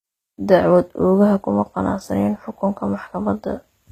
Dacwad-oogaha kuma qanacsanayn xukunka maxkamadda.